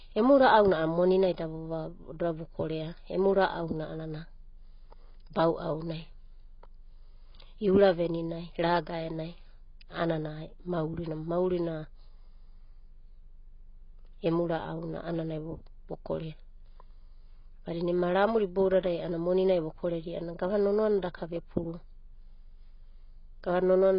Emu ra'aona monina davo kore'a. Emu ra'au anana, bau'au nai uira veninai, regaenai, anana maorina. Maorina, emu ra'aunanai anana vo kore'a. Badina ema ramu da iboudadai ana moni nai vo'kore'dia, gava nonoana dakave puru. Gava nonoana